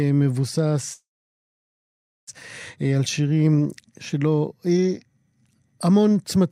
מבוסס על שירים שלו. המון צמתים